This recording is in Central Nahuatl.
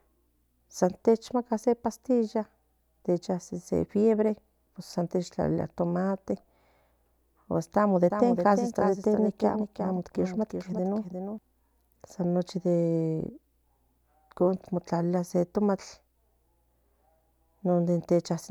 te tlalilia san tomate asta ni de te san de nochi de icon motlalilia se total non de che casi